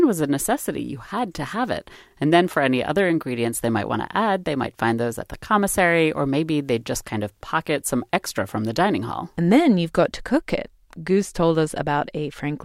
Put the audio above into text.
was a necessity. You had to have it. And then for any other ingredients they might want to add, they might find those at the commissary, or maybe they'd just kind of pocket some extra from the dining hall. And then you've got to cook it. Goose told us about a frankly